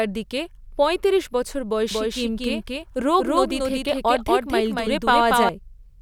দিকে পয়ত্রিশ বছর বয়সী কিমকে রোগ নদী থেকে অর্ধেক মাইল দূরে পাওয়া যায়।